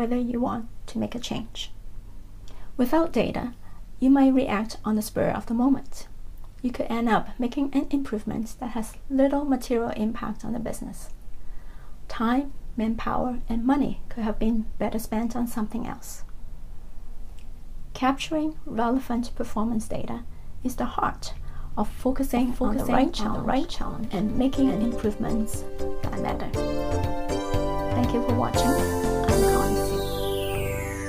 whether you want to make a change. Without data, you might react on the spur of the moment. You could end up making an improvement that has little material impact on the business time, manpower, and money could have been better spent on something else. Capturing relevant performance data is the heart of focusing on the right challenge and making improvements that matter. Thank you for watching.